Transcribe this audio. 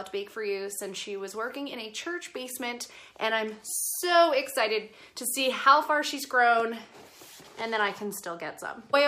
Bake For You since she was working in a church basement and I'm so excited to see how far she's grown and then I can still get some. The way